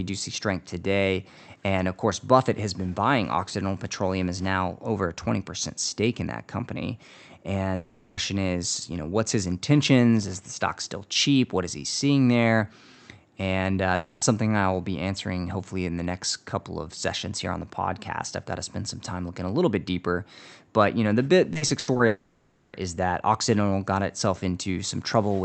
do see strength today. And of course, Buffett has been buying Occidental Petroleum, is now over a 20% stake in that company. And question is, you know, what's his intentions? Is the stock still cheap? What is he seeing there? And uh, something I will be answering hopefully in the next couple of sessions here on the podcast. I've got to spend some time looking a little bit deeper. But, you know, the basic story is that Occidental got itself into some trouble